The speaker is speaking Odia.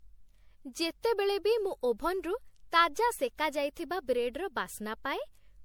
ଯେତେବେଳେ ବି ମୁଁ ଓଭନ୍‌ରୁ ତାଜା ସେକାଯାଇଥିବା ବ୍ରେଡ୍‌ର ବାସ୍ନା ପାଏ,